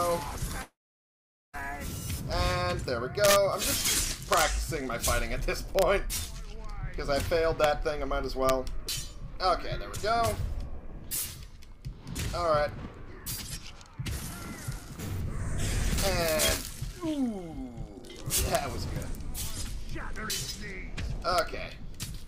And there we go. I'm just practicing my fighting at this point. Because I failed that thing, I might as well. Okay, there we go. Alright. And... Ooh, that was good. Okay.